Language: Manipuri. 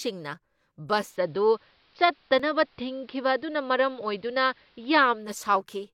ꯕꯁ ꯑꯗꯨ ꯆꯠꯇꯅꯕ ꯊꯤꯡꯈꯤꯕ ꯑꯗꯨꯅ ꯃꯔꯝ ꯑꯣꯏꯗꯨꯅ ꯌꯥꯝꯅ ꯁꯥꯎꯈꯤ꯫